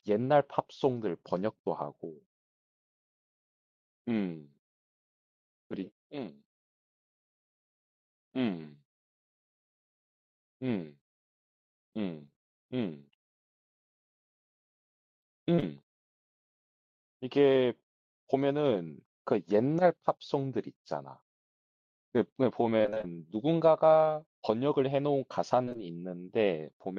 옛날 팝송들 번역도 하고, 음. 그리 음. 음. 음. 음. 음. 음. 이게 보면은 그 옛날 팝송들 있잖아. 그 그 보면은 누군가가 번역을 해놓은 가사는 있는데